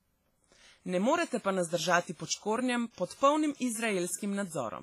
Ne morete pa nas držati pod škornjem, pod polnim izraelskim nadzorom.